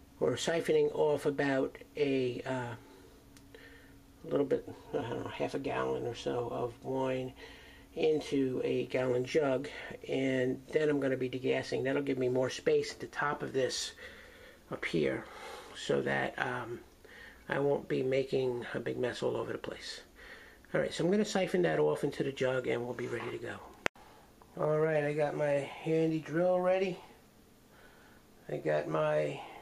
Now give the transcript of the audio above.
or siphoning off about a uh, little bit, I don't know, half a gallon or so of wine into a gallon jug and then I'm going to be degassing. That'll give me more space at the top of this up here so that um, I won't be making a big mess all over the place. Alright, so I'm going to siphon that off into the jug and we'll be ready to go. Alright, I got my handy drill ready. I got my